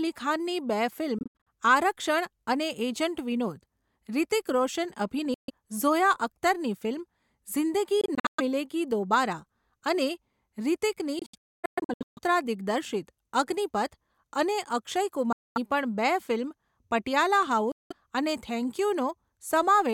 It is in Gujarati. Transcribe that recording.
અલીખાનની બે ફિલ્મ આરક્ષણ અને એજન્ટ વિનોદ, હ્રીતિક રોશન અભિનીત ઝોયા અખ્તરની ફિલ્મ, ઝીંદગી ના મિલે દોબારા અને હ્રીતીકની જ કરણ મલ્હોત્રા દિગ્દીર્ષિત, અગ્નિપથ અને અક્ષય કુમાર ની પણ બે ફિલ્મ પટિયાલા હોઉસ અને થેન્ક યુ નો સમાવેશ